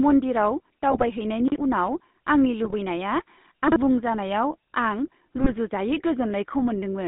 मन्दिराव दावबायहैनायनि उनाव आंनि लुबैनाया आबुं जानायाव आं रुजुजायै गोजोननायखौ मोनदांदोंमोन।